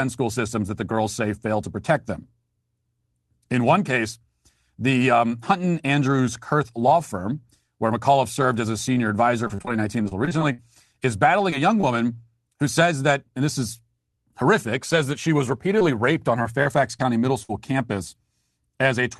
school systems that the girls say fail to protect them. In one case, the um, Hunton Andrews Kurth law firm, where McAuliffe served as a senior advisor from 2019 until recently, is battling a young woman who says that, and this is horrific, says that she was repeatedly raped on her Fairfax County Middle School campus as a